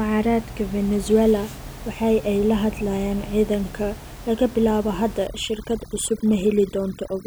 Mucaaradka Venezuela 'waxa ay la hadlayaan ciidanka' "Laga bilaabo hadda, shirkad cusub ma heli doonto